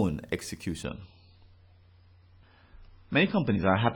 execution. Many companies are happy